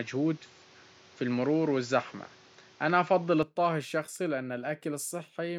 ومجهود في المرور والزحمة. أنا أفضل الطاهٍ الشخصي، لأن الأكل الصحي